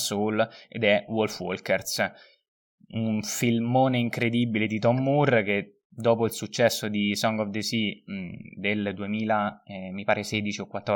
Soul ed è Wolf Walkers. Un filmone incredibile di Tom Moore che dopo il successo di Song of the Sea mh, mm, del 2000, eh, mi pare 16 o